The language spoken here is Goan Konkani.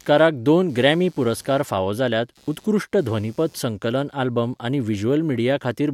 दोन ग्रॅमी पुरस्कार फावो जाल्यात उत्कृश्ट ध्वनीपथ संकलन आल्बम आनी व्हिज्युअल मिडिया खातीर